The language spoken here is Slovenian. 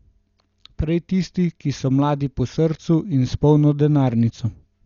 Prej tisti, ki so mladi po srcu in s polno denarnico.